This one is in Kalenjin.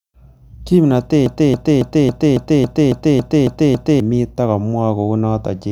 Kimnatet kokimito kamwaei kounotok